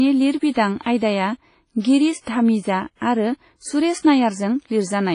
लिरबिदां आयदाया गिरीश धामीजा आरो सुरेश नायारजों लिरजानाय।